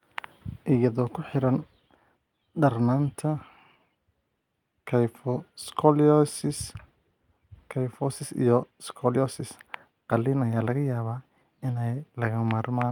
Iyadoo ku xiran darnaanta kyphoscoliosis (kyphosis iyo scoliosis), qalliin ayaa laga yaabaa inay lagama maarmaan